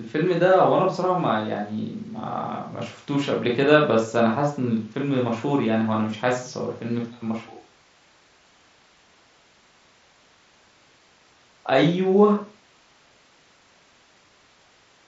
الفيلم ده هو انا بصراحة ما يعني ما ما شفتوش قبل كده بس انا حاسس ان الفيلم مشهور يعني هو انا مش حاسس هو الفيلم فعلا مشهور ايوه